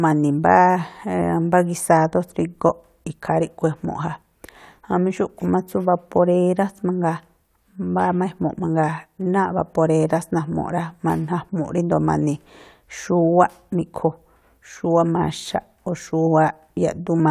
ma̱ni̱ mbá mbá gisádó drígóꞌ, ikhaa ríꞌkhui̱ ejmu̱ꞌ ja, jamí xúꞌkhui̱ má tsú baporérás mangaa, mbá má ejmu̱ꞌ mangaa. Náa̱ꞌ baporérás naꞌjmu̱ꞌ rá, ma̱najmu̱ꞌ ríndo̱o ma̱ni̱ xúwáꞌ miꞌkhu, xúwáꞌ maxaꞌ, o̱ xúwáꞌ yaꞌduun